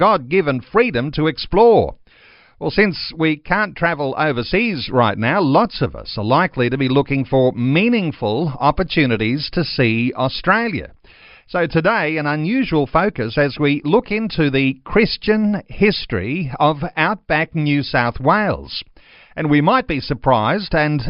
God given freedom to explore. Well, since we can't travel overseas right now, lots of us are likely to be looking for meaningful opportunities to see Australia. So, today, an unusual focus as we look into the Christian history of outback New South Wales. And we might be surprised and